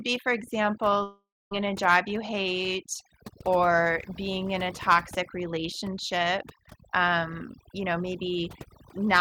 be, for example, in a job you hate or being in a toxic relationship. Um, you know, maybe not